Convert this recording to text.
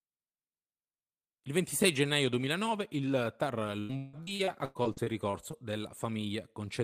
Il 26 gennaio 2009 il TAR Lombardia accolse il ricorso della famiglia